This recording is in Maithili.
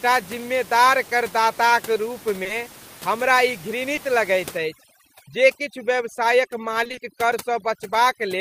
जिम्मेदार करदाताक रूपमे हमरा ई घृणित लगैत अछि जे किछु व्यवसायक मालिक करसँ बचबाक लेल